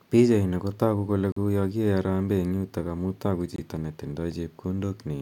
Pichaini ko toku kole uyo kiyoe harambee eng yutok amu toku chito ne tindoi chepkondok ne